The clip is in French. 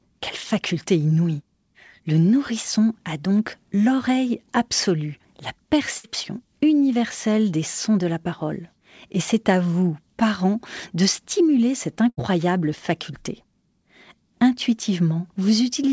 Quelle faculté inouïe Le nourrisson a donc l'oreille absolue, la perception universelle des sons de la parole. Et c'est à vous, parents, de stimuler cette incroyable faculté. Intuitivement, vous utilisez